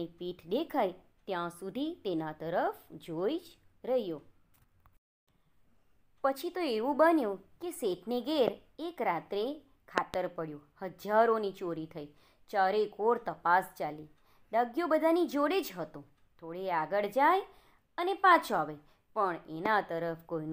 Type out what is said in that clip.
પીઠ દેખાય ત્યાં સુધી તેના તરફ જોઈ જ રહ્યો પછી તો એવું બન્યું કે શેઠને ઘેર એક રાત્રે ખાતર પડ્યું હજારોની ચોરી થઈ ચારેકોર તપાસ ચાલી ડગ્યો બધાની જોડે જ હતો થોડે આગળ જાય અને પાછો આવે પણ એના તરફ કોઈનું